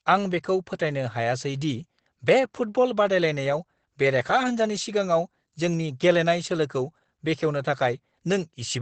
आं बेखौ फोथायनो हायासै दि बे फुटबल बादायलायनायाव बेरेखा हान्जानि सिगाङाव जोंनि गेलेनाय सोलोखौ बेखेवनो थाखाय नों इसेबां